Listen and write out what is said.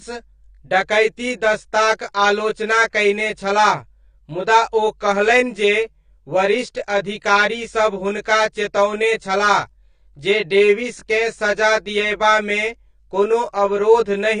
डकैती दस्ताक आलोचना कयने छलाह मुदा ओ कहलनि जे वरिष्ठ अधिकारीसब हुनका चेतओने छलाह जे डेविसकेँ सजा दिअयबामे कोनो अवरोध नहि